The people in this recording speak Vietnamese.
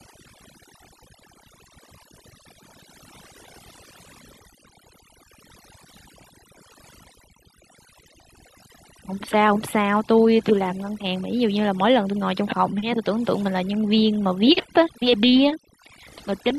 Không sao, không sao, tôi tôi làm ngân hàng mà ví dụ như là mỗi lần tôi ngồi trong phòng ha, tôi tưởng tượng mình là nhân viên mà viết á, VIP rồi kiếm